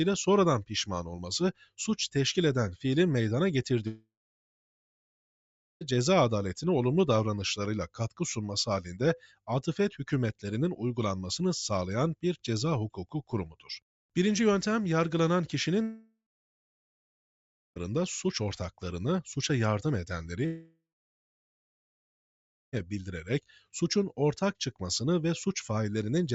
sonradan pişman olması, suç teşkil eden fiilin meydana getirdiği ceza adaletine olumlu davranışlarıyla katkı sunması halinde atıfet hükümetlerinin uygulanmasını sağlayan bir ceza hukuku kurumudur. Birinci yöntem yargılanan kişinin aşamalarında suç ortaklarını, suça yardım edenleri, bildirerek suçun ortak çıkmasını ve suç faillerinin